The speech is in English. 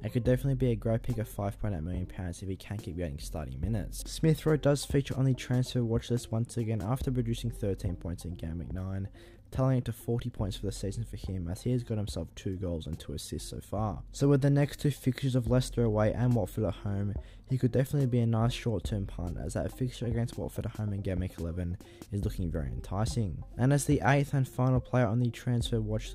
and could definitely be a great pick of £5.8 million if he can keep getting starting minutes. Smith Rowe does feature on the transfer watch list once again after producing 13 points in game week 9, tallying it to 40 points for the season for him as he has got himself 2 goals and 2 assists so far. So with the next two fixtures of Leicester away and Watford at home, he could definitely be a nice short term punt as that fixture against Watford at home in game week 11 is looking very enticing. And as the 8th and final final player on the transfer watchlist